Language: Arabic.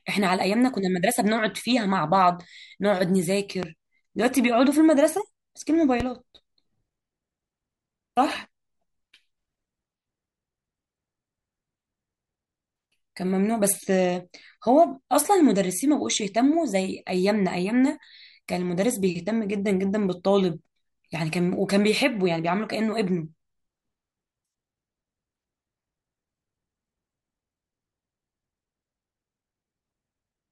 احنا على ايامنا كنا المدرسة بنقعد فيها مع بعض نقعد نذاكر دلوقتي بيقعدوا في المدرسة ماسكين الموبايلات صح كان ممنوع بس آه، هو اصلا المدرسين ما بقوش يهتموا زي ايامنا ايامنا كان المدرس بيهتم جدا جدا بالطالب يعني كان وكان بيحبه يعني بيعامله كأنه ابنه